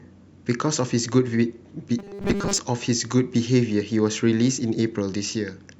because of his good because of his good behaviour he was released in April this year